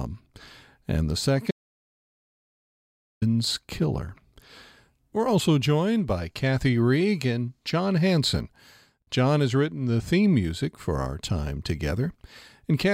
and the second, Husband's Killer. We're also joined by Kathy Reeg and John Hanson John has written the theme music for our time together, and